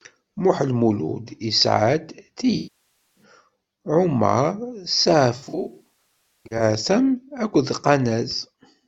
Muḥ Lmulud isɛa-d: Tiyman, Umar, Ṣafu, Gaɛatam akked Qanaz.